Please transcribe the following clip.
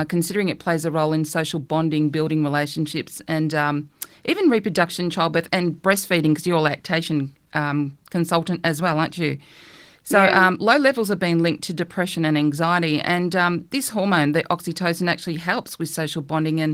considering it plays a role in social bonding, building relationships, and um, even reproduction, childbirth, and breastfeeding, because you're a lactation um, consultant as well, aren't you? So, yeah. Um, low levels have been linked to depression and anxiety, and um, this hormone, the oxytocin, actually helps with social bonding and